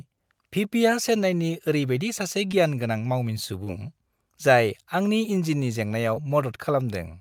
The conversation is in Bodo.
भि. पि. आ चेन्नाईनि ओरैबायदि सासे गियान गोनां मावमिन सुबुं जाय आंनि इन्जिननि जेंनायाव मदद खालामदों।